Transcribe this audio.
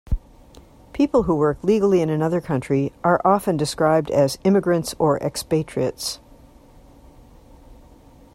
People who work legally in another country are often described as immigrants or expatriates.